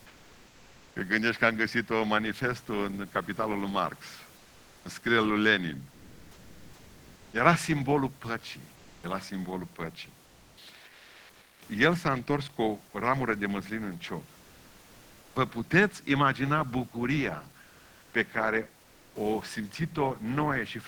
Că gândești că am găsit-o manifestul în capitalul lui Marx, în scrierul lui Lenin. Era simbolul păcii. Era simbolul păcii. El s-a întors cu o ramură de măslin în cioc. Vă puteți imagina bucuria pe care o simțit-o Noe și